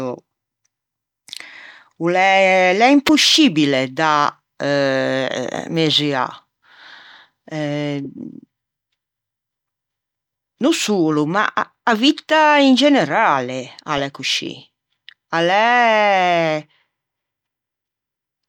O l'é l'é imposcibile da mesuâ e no solo ma a vitta in generale a l'é coscì a l'é